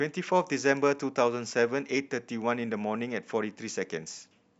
twenty four December two thousand seven eight thirty one in the morning and forty three seconds